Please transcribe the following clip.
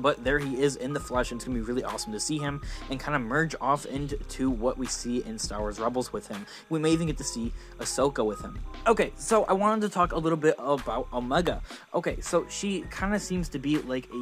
but there he is in the flesh. And it's going to be really awesome to see him and kind of merge off into what we see in Star Wars Rebels with him. We may even get to see Ahsoka with him. Okay, so I wanted to talk a little bit about Omega. Okay, so she kind of seems to be like a